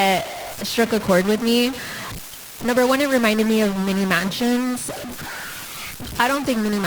that struck a chord with me. Number one, it reminded me of Mini Mansions. I don't think Mini